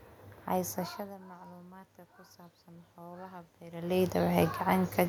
Haysashada macluumaadka ku saabsan hawlaha beeralayda waxay gacan ka